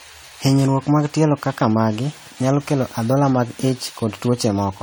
Hinyruok mag tielo kaka magi nyalo kelo adhola mag ich kod tuoche moko.